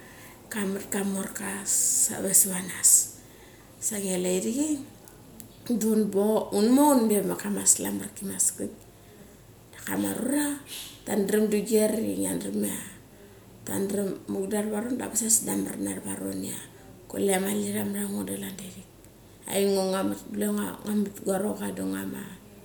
kamat ka morka save savaranas. Sa ngilu ia irichei, da un mo un bea mat kama slamarki ma sagaik. Dak kama arura da tadram ti guer, i ngia dram ia tandram i muk da ara raron da angabas ia sdamar da ara raron ia kule mali tamat ango dia klan da irik. Kule ngua mat guarocha